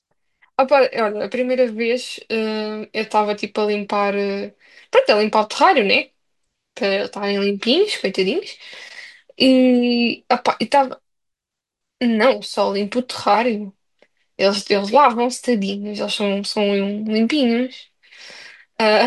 ah, pá, olha, a primeira vez eh, eu estava tipo a limpar, eh, pronto, a limpar o terrário, né? Para eles estarem limpinhos, coitadinhos. E ah, pá, e estava, não, só limpo o terrário. Eles, eles lavam-se tadinhos, eles são, são limpinhos. Ah,